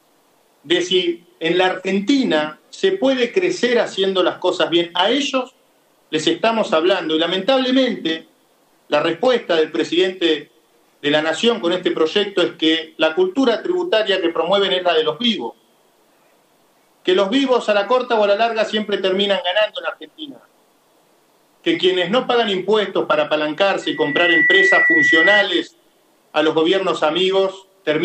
de si en la Argentina se puede crecer haciendo las cosas bien. A ellos les estamos hablando y lamentablemente la respuesta del presidente de la Nación con este proyecto es que la cultura tributaria que promueven es la de los vivos. Que los vivos a la corta o a la larga siempre terminan ganando en Argentina. Que quienes no pagan impuestos para apalancarse y comprar empresas funcionales a los gobiernos amigos terminan